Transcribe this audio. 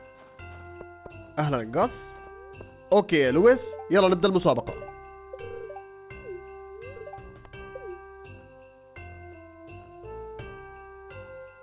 اهلا قص اوكي يا لويس يلا نبدا المسابقه